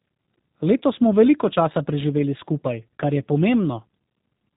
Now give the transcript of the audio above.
Letos smo veliko časa preživeli skupaj, kar je pomembno.